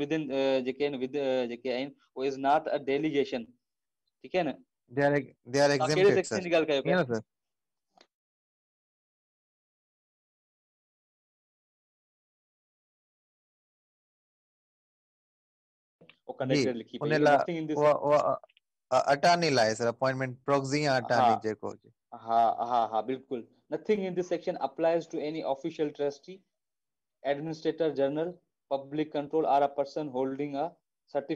With in जेके आहिनि with जेके आहिनि उहे इज नॉट अ डेलीगेशन ठीक है ना they are they are exempted sir connected likhi pei nothing in this wa, wa, attorney लाए sir appointment proxy हाँ। अटानी हाँ, जेको जी हाँ हाँ हाँ बिल्कुल nothing in this section applies to any official trustee administrator general public control or a person holding a